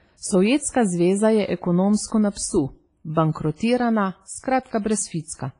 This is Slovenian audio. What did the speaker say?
Sovjetska zveza je ekonomsko na psu, bankrotirana, skratka brez ficka.